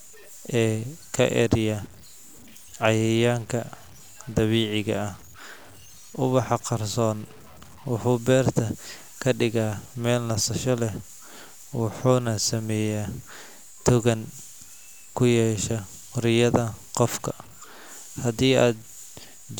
ee ka eriya cayayanka dabiciga ah, ubaxa qarson wuxuu beerta kadiga meel nasasho leh wuxuna sameya riyadha qofka, hadii aad